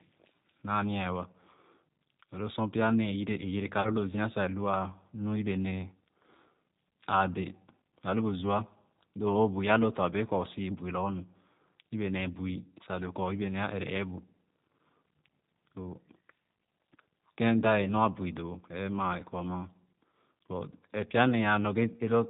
a naa wa but lo sor pya nee ee yere ka lo zia sa a lu lu yabe nee aa dɛ a lu bu zua doo o bui a loo tɔ̃ a bee kor sii bui lorgor nu yebe nee bui sa doo kor yebe nee a ɛrɛ eebu kèn m da bee nor a bui doo eeh maa e kor ama kor pya nee a nor ghe ee loo